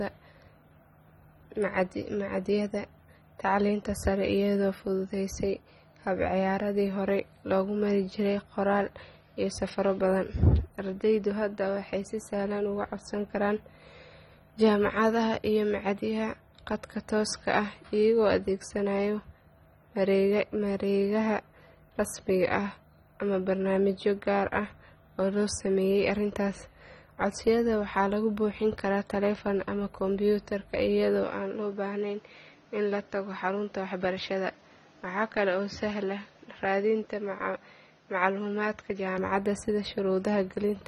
machadyada tacliinta sare iyadoo fududeysay habraacyadii horay loogu mari jiray qoraallo iyo safarro badan. Ardaydu hadda waxay si sahlan uga codsan karaan jaamacadaha iyo machadyada khadka tooska ah iyagoo adeegsanaya mareegaha rasmiga ah ama barnaamijyo gaar ah oo loo sameeyay arrintaas. Codsiyada waxaa lagu buuxin karaa taleefanka ama kombiyuutarka iyadoo aan loo baahnayn in la tago xarunta waxbarashada. Waxa kale oo sahlan raadinta macluumaadka jaamacadaha sida shuruudaha gelitaanka,